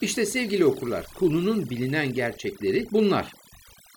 İşte sevgili okurlar, konunun bilinen gerçekleri bunlar.